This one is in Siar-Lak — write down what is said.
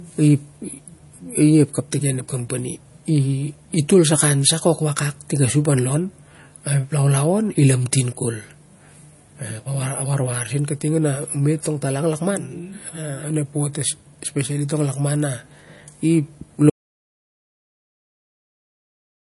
i ep kamtiken ep company i tol sakan sa kot wakak tiga sup an lon ma ep laulau on i lantin kol